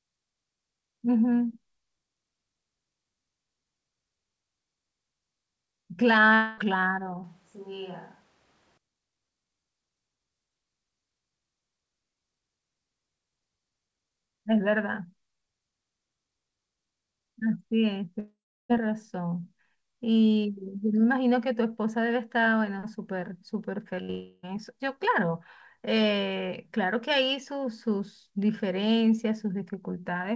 Ujú. Claro, claro, sí, ah, es verdad. Así es, la razón. Y yo me imagino que tu esposa debe estar, bueno, súper, súper feliz eso. Yo, claro, eh, claro que hay sus, sus diferencias, sus dificultades,